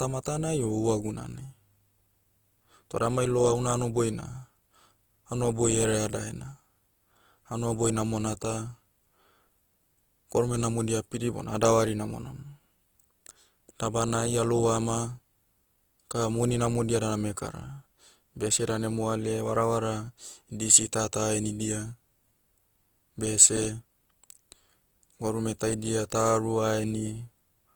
matamatanai o hua gunanai. Toda amai loa una hanoboi na, hanuaboi hereadaena. Hanuaboi namona ta, gwarume namodia apidi bona adavari namonamo. Dabanai alou ama, ka moni namodia dan amekara. Bese dan emoale varavara, disi tata ahenidia. Bese, gwarume taidia ta rua aheni.